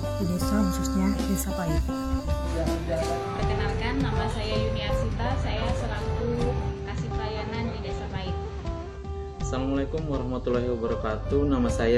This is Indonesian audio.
di desa khususnya desa pahit. Perkenalkan nama saya Yuni Asita, saya selaku kasih pelayanan di desa pahit. Assalamualaikum warahmatullahi wabarakatuh. Nama saya